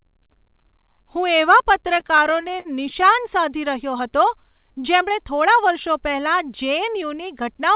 હું એવા પત્રકારોને નિશાન સાધી રહ્યો હતો જેમણે થોડા વર્ષો પહેલા જે.એન.યુ.ની ઘટનાઓ